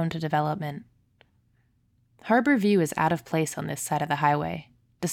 to development. Harbor View is out of place on this side of the highway,